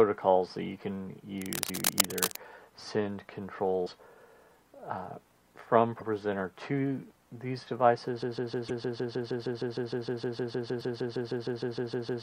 protocols that you can use to either send controls uh, from ProPresenter to these devices